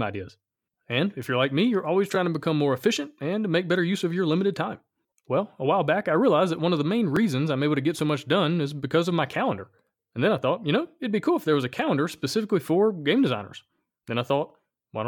ideas. And if you're like me, you're always trying to become more efficient and to make better use of your limited time. Well, a while back, I realized that one of the main reasons I'm able to get so much done is because of my calendar. And then I thought, you know, it'd be cool if there was a calendar specifically for game designers. Then I thought, why don't